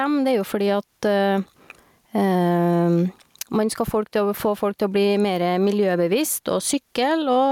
kjem, det er jo fordi at man skal folk til å få folk til å bli mere miljøbevisst og sykle og